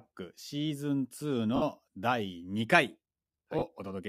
クシーズン2の第2回をお届